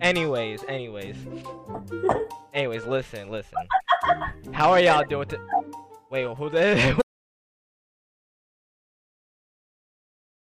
Anyways, anyways. Anyways, listen, listen. How are y'all doing Wait, who the who